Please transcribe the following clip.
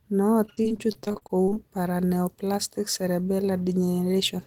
Nootin chutok kou paraneoplastic cerebellar degeneration.